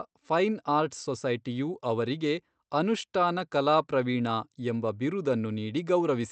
Fine arts ಸೊಸೈಟಿಯು ಅವರಿಗೆ 'ಅನುಷ್ಟಾನಕಲಾಪ್ರವೀಣ' ಎಂಬ ಬಿರುದನ್ನು ನೀಡಿ ಗೌರವಿಸಿತು.